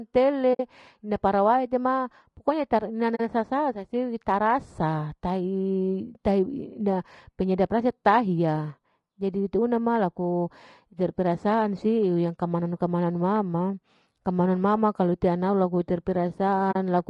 tantele ina parawae tama pokoknya ina para sasa sasiwi tarasa tahi, ina penyedap rasa tahiya, ditiuna ma laku terpersaan sui yang kamana-kamana nu ma ma, kamana nu ma ma kaluau heter anau persaan laku